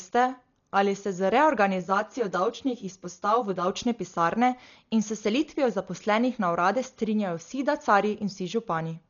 ali se z reorganizacijo davčnih izpostav v davčne pisarne in s selitvijo zaposlenih na urade strinjajo vsi dacarji in vsi župani.